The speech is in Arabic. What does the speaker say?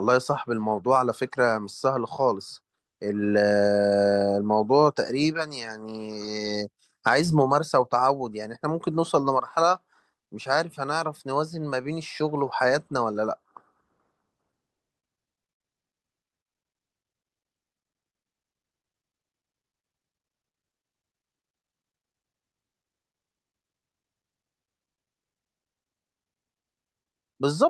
والله يا صاحبي الموضوع على فكرة مش سهل خالص ال- آه، الموضوع تقريبا يعني عايز ممارسة وتعود يعني احنا ممكن نوصل لمرحلة مش عارف هنعرف نوازن ما بين الشغل وحياتنا ولا لا بالظبط